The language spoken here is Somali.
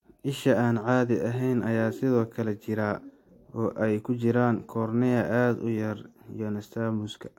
Isha aan caadi ahayn ayaa sidoo kale jira, oo ay ku jiraan cornea aad u yar iyo nystagmuska.